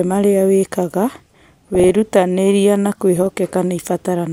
marĩa wĩkaga, wĩrutanĩria na kwĩhokeka nĩ ũbataranagia